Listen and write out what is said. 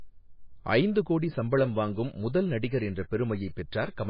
ஐந்து கோடி சம்பளம் வாங்கும் முதல் நடிகர் என்ற பெருமையை பெற்றார்